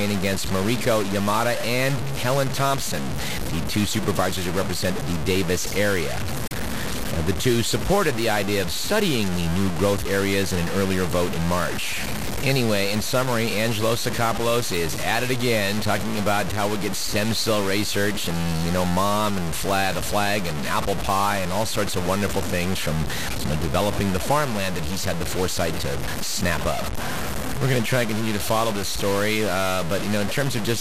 against Mariko Yamada and Helen Thompson, the two supervisors who represent the Davis area. Uh, the two supported the idea of studying the new growth areas in an earlier vote in March. Anyway, in summary, Angelo Tsakopoulos is at it again, talking about how we get stem cell research and you know, mom and flag, the flag and apple pie and all sorts of wonderful things from you know developing the farmland that he's had the foresight to snap up. We're going to try and continue to follow this story, uh, but you know, in terms of just